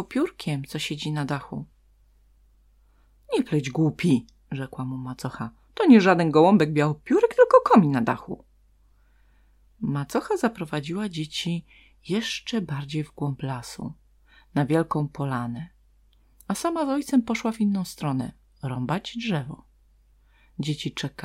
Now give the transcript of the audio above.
białopiórkiem, co siedzi na dachu. Nie pleć głupi, rzekła mu macocha. To nie żaden gołąbek białopiórek, tylko komin na dachu. Macocha zaprowadziła dzieci jeszcze bardziej w głąb lasu, na wielką polanę, a sama z ojcem poszła w inną stronę, rąbać drzewo. Dzieci